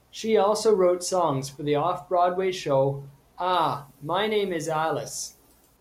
She also wrote songs for the Off-Broadway show "A... My Name Is Alice".